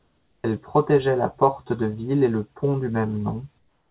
Elle protégeait la porte de ville et le pont du même nom,